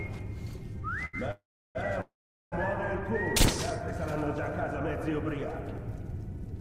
Beh, muove il culo, gli eh, altri saranno già a casa mezzi ubriachi.